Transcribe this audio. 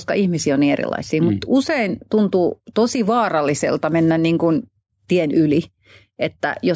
koska ihmisiä on niin erilaisia, mm. mutta usein tuntuu tosi vaaralliselta mennä niin kuin tien yli. Että jos